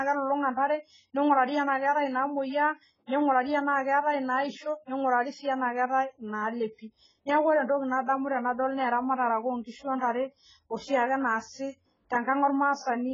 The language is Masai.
kelulung'a intare ning'urari enaa keetae inaamoyia ning'urari enaa keetae inaisho niing'urari sii enaa keetae inaalepi niaku ore entoki nadamu enadol neramatare ake onkishu ontare oshiake naasi tenkang ormaasani